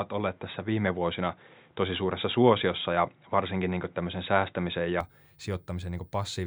olleet tässä viime vuosina tosi suuressa suosiossa ja varsinkin niin tämmöisen säästämisen ja sijoittamisen niin passiivisessa